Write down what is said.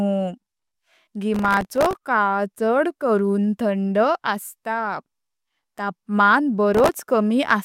घिमाचो काल चड करुन थंड आस्ता। तापमान बरोच कमी